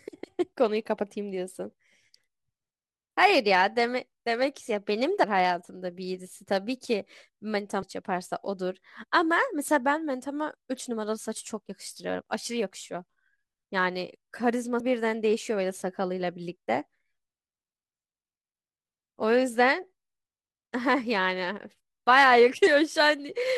Konuyu kapatayım diyorsun. Hayır ya deme, demek ki ya benim de hayatımda bir yedisi. Tabii ki manitam saç yaparsa odur. Ama mesela ben manitama 3 numaralı saçı çok yakıştırıyorum. Aşırı yakışıyor. Yani karizması birden değişiyor böyle sakalıyla birlikte. O yüzden Yani bayağı yakışıyor şu an.